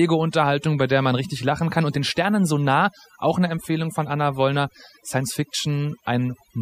Lego-Unterhaltung, bei der man richtig lachen kann. Und den Sternen so nah, auch eine Empfehlung von Anna Wollner. Science Fiction, ein